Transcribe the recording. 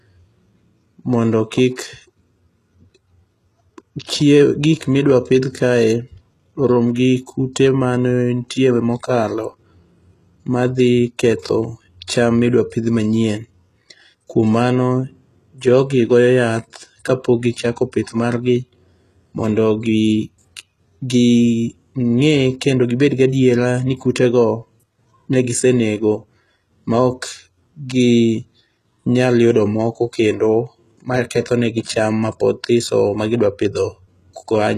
mondo kik chie, gikma idwa pidh kae oromgi kute manenitie mokalo madhi ketho cham midwa pidh manyien, kuom mano jogi goyo yath kapok gichako pith margi mondo mi ginge kendo gibed gi adiera ni kutego ne gisenego maok ginyal yudo moko kendo mawang ketho negi cham mapod thiso magidwa pidho kanyo